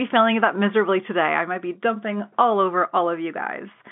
be failing that miserably today. I might be dumping all over all of you guys.